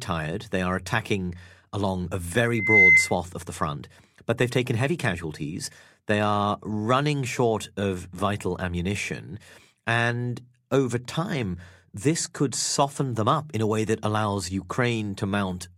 tired. They are attacking along a very broad swath of the front, but they've taken heavy casualties. They are running short of vital ammunition. And over time, this could soften them up in a way that allows Ukraine to mount